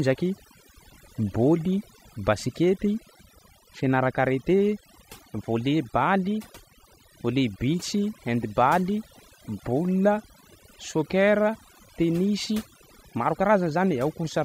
tsinjaky, bôly, basikety, fianara karate, volleybally, volley beachy, handbally, boula, soccer, tenisy, maro karazany zany e ao course